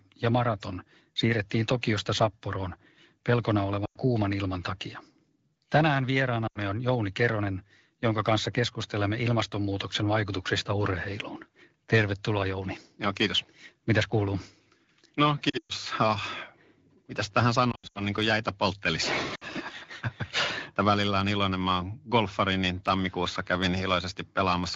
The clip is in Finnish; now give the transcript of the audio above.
ja maraton siirrettiin Tokiosta Sapporoon pelkona olevan kuuman ilman takia? Tänään vieraanamme on Jouni Keronen, jonka kanssa keskustelemme ilmastonmuutoksen vaikutuksista urheiluun. Tervetuloa Jouni. Joo, kiitos. Mitäs kuuluu? No kiitos. Ah, mitäs tähän sanoisi, on niin kuin jäitä polttelisi että välillä on iloinen. Mä oon golfari, niin tammikuussa kävin iloisesti pelaamassa